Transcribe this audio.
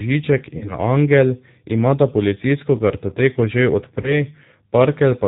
Božiček angel, imata policijsko kartoteko že od parkelj